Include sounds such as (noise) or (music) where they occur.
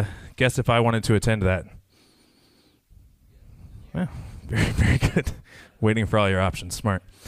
guess if I wanted to attend that. Yeah, very (laughs) very good. Waiting for all your options. Smart.